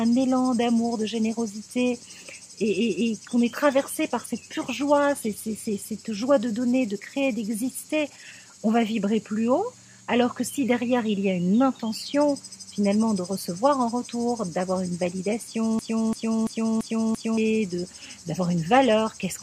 un élan d'amour, de générosité, et, qu'on est traversé par cette pure joie, cette, joie de donner, de créer, d'exister, on va vibrer plus haut. Alors que si derrière il y a une intention finalement de recevoir en retour, d'avoir une validation, aimé, d'avoir une valeur, qu'est-ce